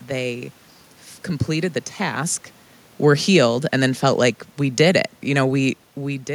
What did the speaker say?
they f- completed the task, were healed, and then felt like we did it? You know, we we